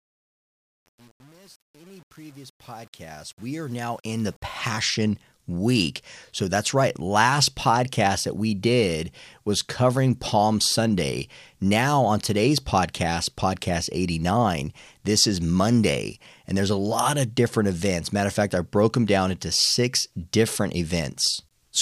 speed, if you've missed any previous podcast, we are now in the Passion Week. So that's right. Last podcast that we did was covering Palm Sunday. Now, on today's podcast, Podcast 89, this is Monday, and there's a lot of different events. Matter of fact, I broke them down into six different events. So,